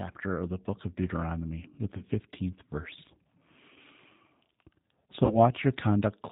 chapter of the book of Deuteronomy with the 15th verse. So watch your conduct